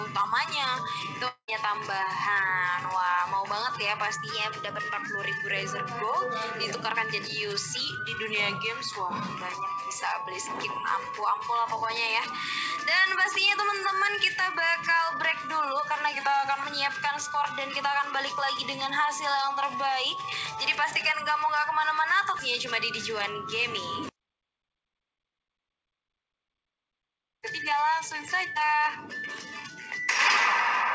utamanya. Itu hanya tambahan. Wah, mau banget ya pastinya dapat 40 ribu Razer Gold ditukarkan jadi UC di dunia games. Wah, banyak bisa beli skin ampu ampul lah pokoknya ya. Dan pastinya teman-teman kita bakal break dulu karena kita akan menyiapkan skor dan kita akan balik lagi dengan hasil yang terbaik jadi pastikan kamu nggak kemana-mana topnya cuma di Dijuan Gaming. Ketiga langsung saja.